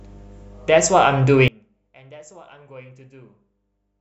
that's what I'm doing